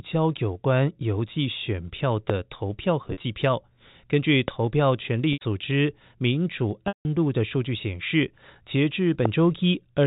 焦有关邮寄选票的投票和计票。根据投票权利组织民主暗路的数据显示，截至本周一，二